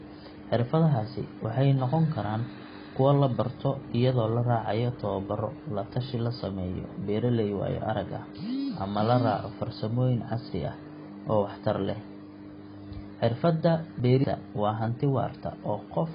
Xirfadahaasi waxay noqon karaan kuwo la barto iyadoo la raacayo tababarro, la tashi la sameeyo beeraley waayo-arag ah ama la raaco farsamooyin casri ah oo waxtar leh. Xirfadda beerista waa hanti waarta oo